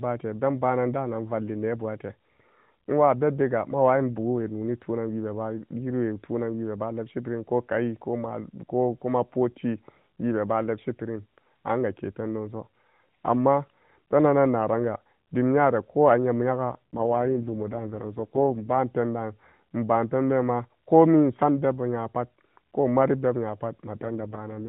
kabate pen baanam dalan-nan valli nebuate enwa beb-bega mawayin buguwe noni tunan webeba yiriwetunan webeba lebshi pirin kokai ko malori ko kumpoti webe ba lepshi pirin angake pendonso amma penan na naranga dim nyare ko ayam nyaga mawayin lumo da'an veranso ko enba'an pendaan enba'an penbema komin ensambeba nyapat ko emari beb nyapat mapende